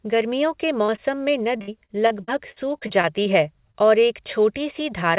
गर्मियों के मौसम में नदी लगभग सूख जाती है, और एक छोटी सी धारा